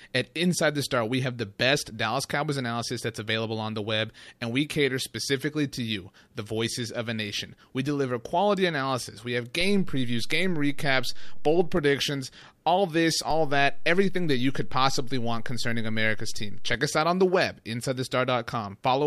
At Inside the Star, we have the best Dallas Cowboys analysis that's available on the web, and we cater specifically to you, the voices of a nation. We deliver quality analysis, we have game previews, game recaps, bold predictions all this, all that, everything that you could possibly want concerning America's team. Check us out on the web, InsideTheStar.com. Follow